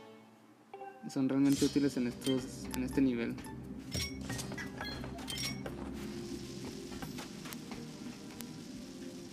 son realmente útiles en, estos, en este nivel.